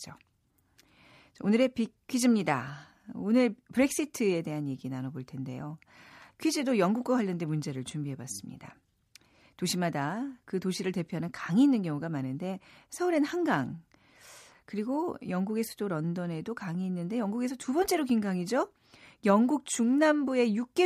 하죠. 자, 오늘의 빅 퀴즈입니다. 오늘 브렉시트에 대한 얘기 나눠볼 텐데요. 퀴즈도 영국과 관련된 문제를 준비해봤습니다. 도시마다 그 도시를 대표하는 강이 있는 경우가 많은데 서울엔 한강, 그리고 영국의 수도 런던에도 강이 있는데 영국에서 두 번째로 긴 강이죠. 영국 중남부의 6개주를